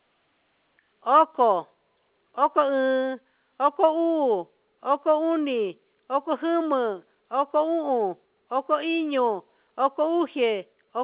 oco, oco iin, oco uu, oco uni, oco jumi, oco uhun, oco iu, oco uxe,